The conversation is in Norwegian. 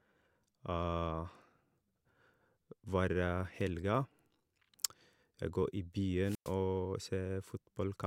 Hver helga, jeg gå i byen og se fotballkampene